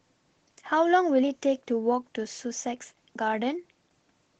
How Long Will IT Take to Walk to Sussex Garden